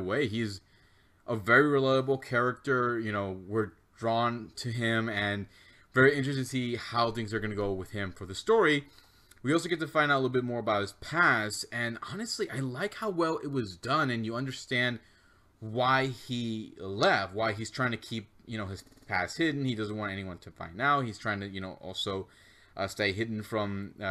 away. He's a very reliable character. You know, we're drawn to him and very interested to see how things are going to go with him for the story. We also get to find out a little bit more about his past. And honestly, I like how well it was done and you understand why he left, why he's trying to keep, you know, his past hidden. He doesn't want anyone to find out. He's trying to, you know, also uh, stay hidden from